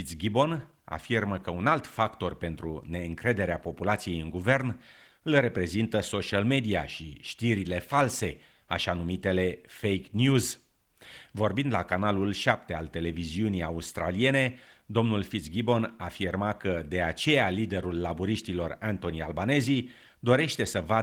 Fitzgibbon afirmă că un alt factor pentru neîncrederea populației în guvern îl reprezintă social media și știrile false, așa numitele fake news. Vorbind la canalul 7 al televiziunii australiene, domnul Fitzgibbon afirma că de aceea liderul laburiștilor Anthony Albanezi dorește să vadă